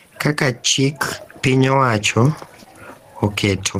Kaka chik piny owacho oketo,